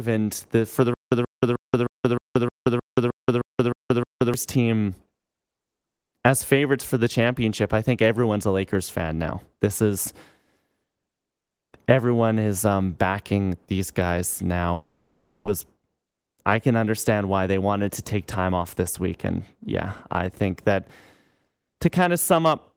And the, for the Lakers team, as favorites for the championship, I think everyone's a Lakers fan now. This is everyone is um, backing these guys now, was. I can understand why they wanted to take time off this week, and yeah, I think that to kind of sum up